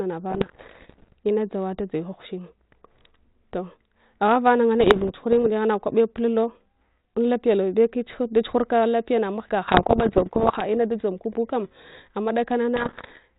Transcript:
navana inadzawatadzi ghwagh-ushime toh agha vana nganne ivung tsughunayun amdiya nakwabi tupula lo unlapiya luwabeke chuh dachughurka na mahgah hakwaba dzomkawo ha’ina da dzomka bukam amma daknana